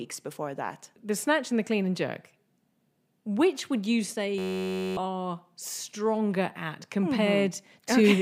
weeks before that. The snatch and the clean and jerk. Which would you say are stronger at compared mm-hmm. to